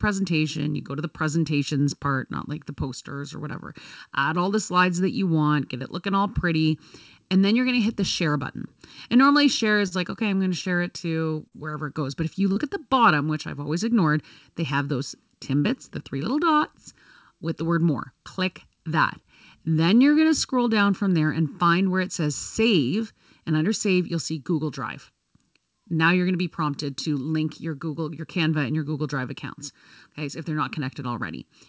presentation, you go to the presentations part, not like the posters or whatever. Add all the slides that you want, get it looking all pretty, and then you're going to hit the share button. And normally share is like, okay, I'm going to share it to wherever it goes. But if you look at the bottom, which I've always ignored, they have those Timbits, the three little dots with the word more. Click that. Then you're going to scroll down from there and find where it says save and under save, you'll see Google Drive. Now you're going to be prompted to link your Google, your Canva, and your Google Drive accounts. Okay, so if they're not connected already, if